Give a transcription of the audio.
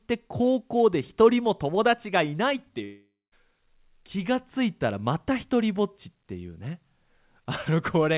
て高校で一人も友達がいないってい気がついたらまた一人ぼっちっていうねあのこれ